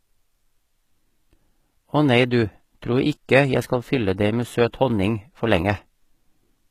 Åh nei du , tro ikke jeg skal fylle deg med søt honning for lenge.